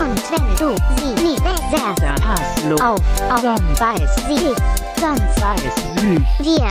Und wenn du sie nicht besserst, dann pass auf, auf, sonst weiß sie dich, sonst weiß sie. Wir